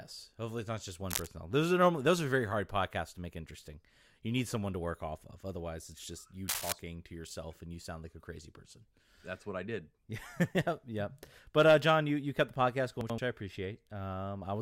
Yes, hopefully it's not just one person. Those are normally those are very hard podcasts to make interesting. You need someone to work off of. Otherwise, it's just you talking to yourself, and you sound like a crazy person. That's what I did. Yeah, yep. Yeah. But uh, John, you you kept the podcast going, which I appreciate. Um, I was